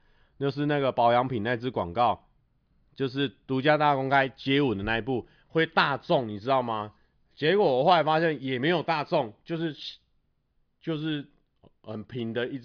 就是那个保养品那支广告，就是独家大公开接吻的那一部会大众，你知道吗？结果我后来发现也没有大众，就是就是很平的一